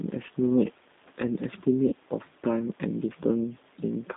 estimate an estimate of time and distance in